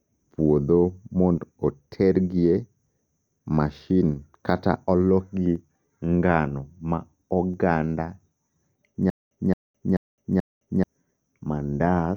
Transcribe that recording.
puodho mond otergie mashin kata olokgi ngano ma oganda nyalo mandas,